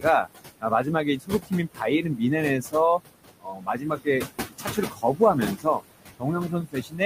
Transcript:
아, 마지막에 소속팀인 바이에른 미넨에서 어, 마지막에 이 차출을 거부하면서 정우영 선수 대신에